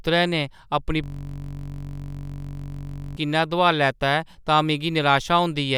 पुत्तरै ने अपनी किन्ना दुहार लैता ऐ तां मिगी निराशा दा होंदी